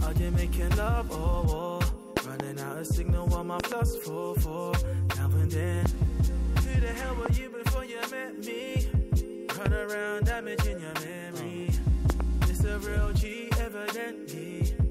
i you making love or oh, war. Oh. Running out of signal on my plus four, four. Now and then, who the hell were you before you met me? Run around damaging your memory. It's a real G, evidently.